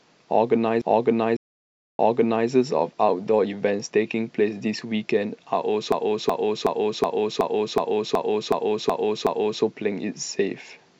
organisers of outdoor events taking place this weekend are also playing IT safe